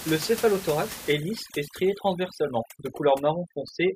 Le céphalothorax est lisse et strié transversalement, de couleur marron foncé